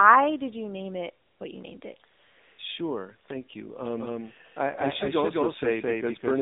why did you name it what you named it? Sure, thank you. Um, I, I, should also say, because